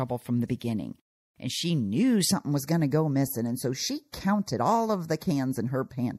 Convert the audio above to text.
trouble from the beginning. And she knew something was going to go missing. And so she counted all of the cans in her pantry.